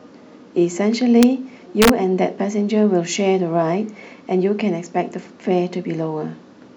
essentially you and that passenger will share the ride and you can expect the fare to be lower